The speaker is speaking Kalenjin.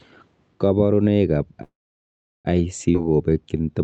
Koborunoikab ICP kopengyin